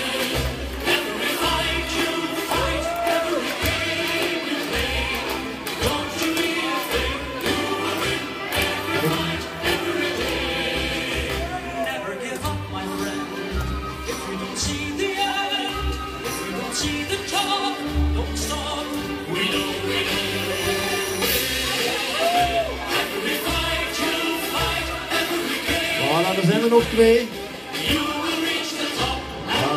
Voilà, er zijn er nog twee.